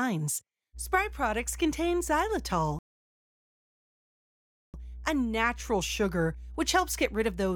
shines. Spry products contain xylitol, a natural sugar, which helps get rid of those